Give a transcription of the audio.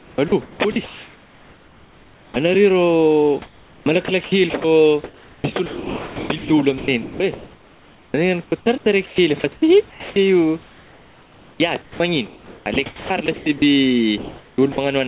allô, pôlisy? Agnareo rô malakilaky hely fô misy ôlo mamaky tômbilign'ôlo amignay ndrô eh, agnare ko tarataraiky hely efa tsy hita izy ke io oh. Yah tsy magnino, alaiko sary lesy bebe eh, olo magnao